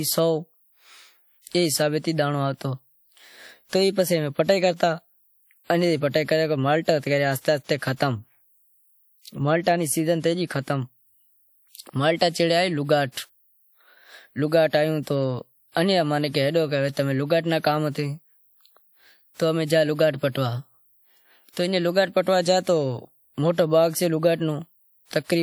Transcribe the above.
سیزن تھے گئی ختم، مالٹا تھے گیا ختم تو امیں لگاٹ پٹوا جا تو موٹو باغ سے تقریبن